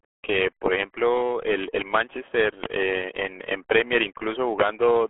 que, por ejemplo, el, el Manchester eh, en, en Premier, incluso jugando